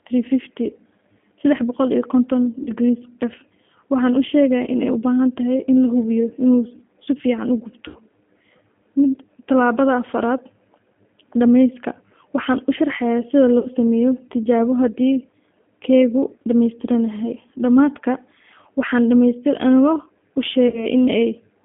saddex boqol iyo konton degrees F. Waxaan u sheegayaa in ay u baahan tahay in la hubiyo in si fiican uu u gubto. Tillaabada afraad: dhammaystirka. Waxaan u sharxayaa sida loo sameeyo tijaabo haddii keega dhamaystiran yahay. Dhamaadka waxaan dhammaantood u sheegi lahaa in ay i